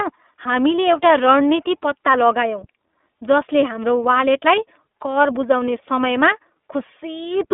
हामीले एउटा रणनीति पत्ता लगायौँ जसले हाम्रो वालेटलाई कर बुझाउने समयमा खुसी